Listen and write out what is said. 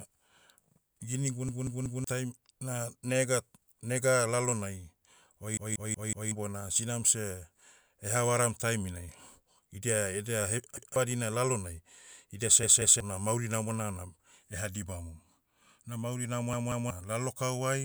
gini gunana una taim, na nega- nega lalonai, oi tamam bona sinam seh, ehavaram taiminai, idia edia he- hebadina lalonai, idiasena una mauri namona na, ehadibamu. Na mauri namona na lalokauai,